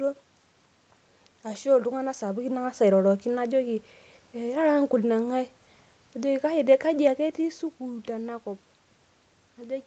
arashu ltunganak sapukin nangasa airoroki najoki, irara nkunengai? kaji ake etii sukul tenakop? najoki